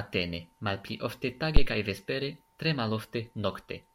matene, malpli ofte tage kaj vespere, tre malofte nokte.